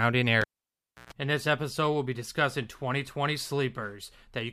In this episode, we'll be discussing 2020 sleepers that you